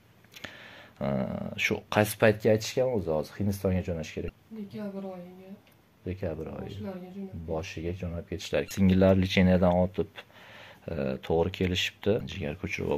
Э, shu qaysi paytga aytishgan o'zi hozir hindistonga jo'nash kerak dekabr oyiga dekabr oyi boshiga jo'nab ketishlari singillar lecheniyadan o'tib e, to'g'ri kelishibdi jigar ko'chirib